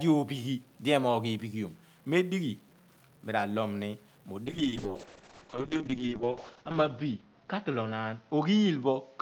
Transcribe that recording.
dio phighi. Di emoogh iphighiom. Medighi mira loom ni mo odighi iipho, odighi di oḏighi iipho amabi katoo̱l lonaan, oghil pho